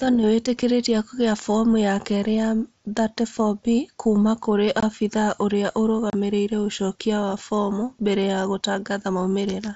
nĩwĩtĩrĩtie kũgĩa fomu ya kerĩ 34B kuuma kũrĩ obithaa ũrĩa ũrũgamĩrĩire ũcokia wa fomu mbere ya gũtangatha maũmĩrĩra